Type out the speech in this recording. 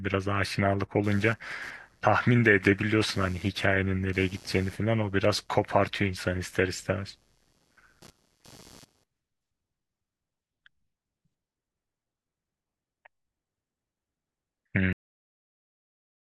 biraz aşinalık olunca tahmin de edebiliyorsun hani hikayenin nereye gideceğini falan o biraz kopartıyor insan ister istemez. Hmm,